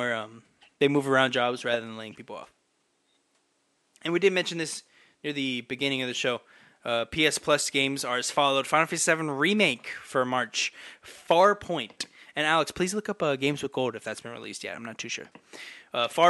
Um, they move around jobs rather than laying people off. And we did mention this near the beginning of the show. Uh, PS Plus games are as followed: Final Fantasy VII Remake for March, Farpoint, and Alex, please look up uh, Games with Gold if that's been released yet. I'm not too sure. Uh,